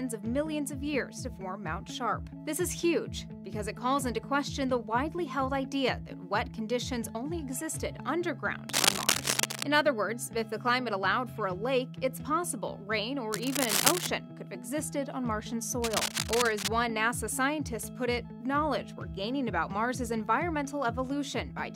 of millions of years to form Mount Sharp. This is huge because it calls into question the widely held idea that wet conditions only existed underground on Mars. In other words, if the climate allowed for a lake, it's possible rain or even an ocean could have existed on Martian soil. Or, as one NASA scientist put it, knowledge we're gaining about Mars's environmental evolution by